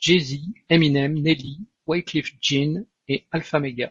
Jay-Z, Eminem, Nelly, Wyclef Jean et Alfamega.